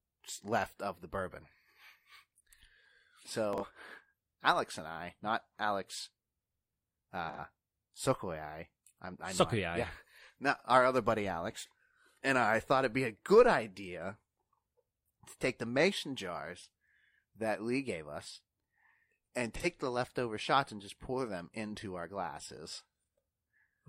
left of the bourbon. So Alex and I, not Alex uh Sokoyai. I'm, I'm Sokoyai. Not, yeah. Now, our other buddy Alex. And I thought it'd be a good idea to take the mason jars that Lee gave us and take the leftover shots and just pour them into our glasses.